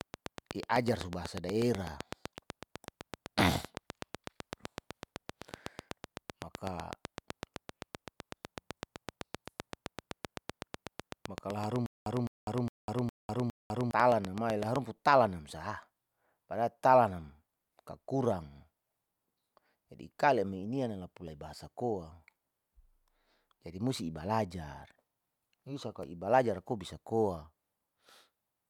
Ijar su bahasa daerah maka laha ruma talan'a mai lau talan namsah pada talanam kakurang, jadi ikale mi inian lapulai bahasa koa jadi musi ibalajar, isaka ibalajar ko bisa koa